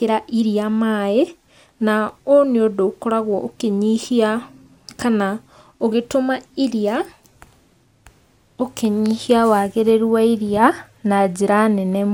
iriia maĩ na ũũ nĩ ũndũ ũkoragwo ũkĩnyihia kana ũgĩtũma iria, ũkinyihia wagĩrĩru wa iriia na njĩra nene